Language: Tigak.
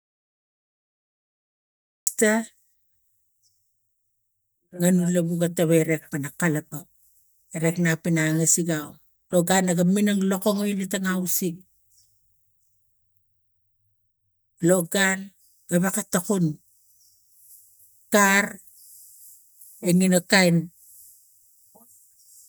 sista gnan ulau ga tawai nek lo gun lo ga minang lokono tono ausik lo gun e gewek a tokun kar engere kain